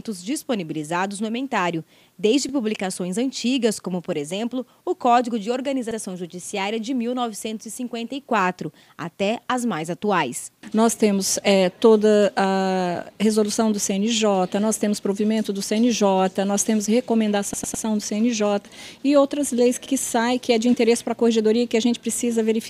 disponibilizados no inventário, desde publicações antigas, como, por exemplo, o Código de Organização Judiciária de 1954, até as mais atuais. Nós temos é, toda a resolução do CNJ, nós temos provimento do CNJ, nós temos recomendação do CNJ e outras leis que saem, que é de interesse para a corregedoria, que a gente precisa